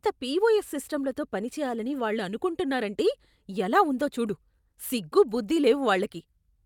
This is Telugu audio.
పిఓఎస్ సిస్టంలతో పనిచేయాలని వాళ్ళు అనుకుంటున్నారంటే ఎలా ఉందో చూడు. సిగ్గు, బుద్ది లేవు వాళ్ళకి!